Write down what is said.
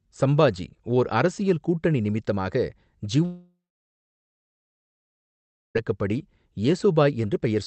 சம்பாஜி ஓர் அரசியல் கூட்டணி நிமித்தமாக ஜிவுபாயை வழக்கப்படி யேசுபாய் என்று பெயர்